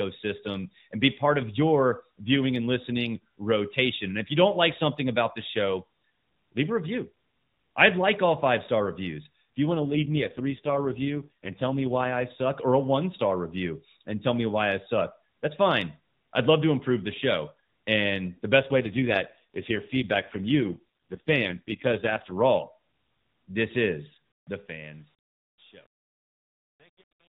ecosystem, and be part of your viewing and listening rotation. And if you don't like something about the show, leave a review. I'd like all five star reviews. If you want to leave me a three star review and tell me why I suck, or a one star review and tell me why I suck, that's fine. I'd love to improve the show. And the best way to do that is hear feedback from you the fans, because after all, this is the fans' show. Thank you, everybody.